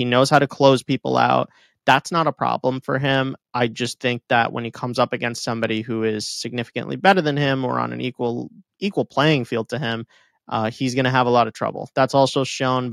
knows how to close people out that's not a problem for him. I just think that when he comes up against somebody who is significantly better than him or on an equal equal playing field to him, uh, he's going to have a lot of trouble. That's also shown